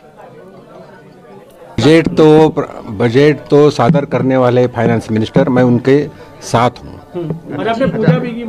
Budget तो budget तो सादर करने वाले फाइनेंस मिनिस्टर मैं उनके साथ हूँ हम्म।